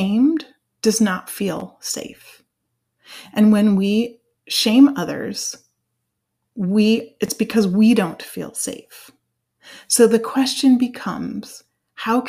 shamed does not feel safe. And when we shame others, we it's because we don't feel safe. So the question becomes, how